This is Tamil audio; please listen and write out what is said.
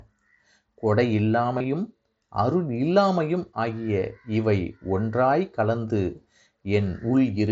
கொடை இல்லாமையும் அருள் இல்லாமையும் ஆகிய இவை ஒன்றாய் கலந்து என் உள்